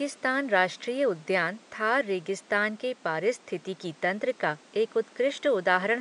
रेगिस्तान राष्ट्रीय उद्यान थार रेगिस्तान के पारिस्थितिकी तंत्र का एक उत्कृष्ट उदाहरण